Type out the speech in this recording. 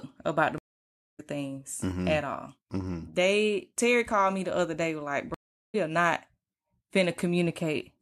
about the things mm-hmm. at all. Mm-hmm. They Terry called me the other day like, bro, we are not finna communicate